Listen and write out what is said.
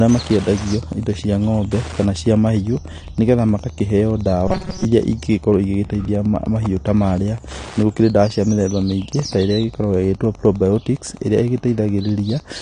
marĩa mangĩendagia indo cia ng'ombe kana cia mahiũ, nĩgetha magakĩheo ndawa irĩa ĩngĩkorwo igĩteithia mahiũ ta marĩa, nĩgũkĩrĩ ndawa cia mĩthemba mingĩ ta irĩa ĩkoragwo ĩgĩtwo probiotic ĩrĩa ĩgĩteithagĩrĩria